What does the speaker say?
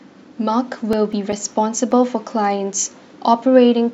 Mark will be responsible for clients operating